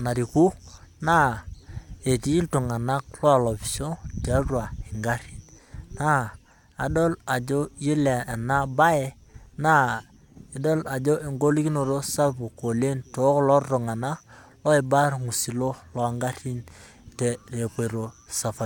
enariku naa etii ltung'anak olopisho tiatua ing'arin, naa adolita ajo yiolo ena bae naa eng'olikinoto oleng' tooltung'anak oiba irgusilo loo ng'arin epoitoi